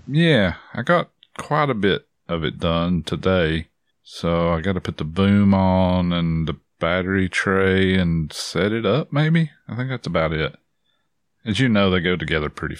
Yeah. I got quite a bit of it done today. So I got to put the boom on and the battery tray and set it up, maybe. I think that's about it. As you know, they go together pretty